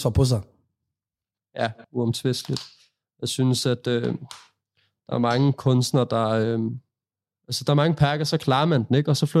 ansvar på sig? ja, uomtvisteligt. Jeg synes, at øh, der er mange kunstnere, der... Øh, altså, der er mange pakker, så klarer man den, ikke? Og så flytter